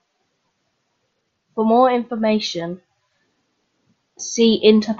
For more information, see